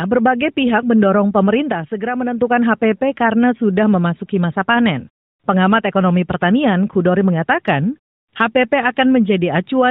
berbagai pihak mendorong pemerintah segera menentukan HPP karena sudah memasuki masa panen. Pengamat ekonomi pertanian, Kudori mengatakan, HPP akan menjadi acuan